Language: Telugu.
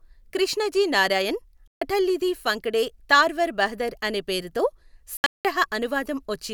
కృష్ణజీ నారాయణ్ అఠల్యిది ఫంకడే తార్వర్ బహదర్ అనే పేరుతో సంగ్రహ అనువాదం